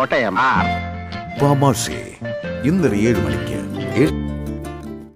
Kottayam car duke ഇന്ന് രാത്രി ഏഴ് മണിക്ക്